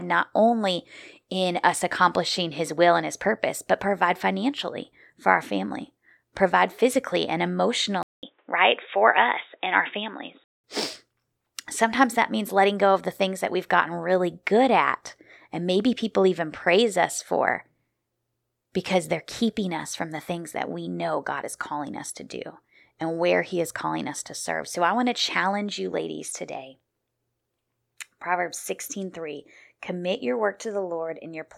not only in us accomplishing His will and His purpose, but provide financially for our family, provide physically and emotionally, right, for us and our families. Sometimes that means letting go of the things that we've gotten really good at and maybe people even praise us for because they're keeping us from the things that we know God is calling us to do and where He is calling us to serve. So I want to challenge you ladies today. Proverbs 16:3 Commit your work to the Lord and your